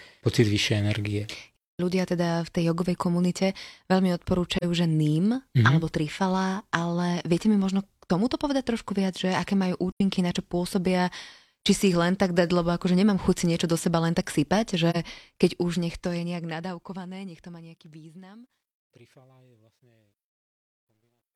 pocit vyššej energie ľudia teda v tej jogovej komunite veľmi odporúčajú, že ním mm-hmm. alebo trifala, ale viete mi možno k tomuto povedať trošku viac, že aké majú účinky, na čo pôsobia, či si ich len tak dať, lebo akože nemám chuť si niečo do seba len tak sypať, že keď už nech to je nejak nadávkované, nech to má nejaký význam. Trifala je vlastne kombinácia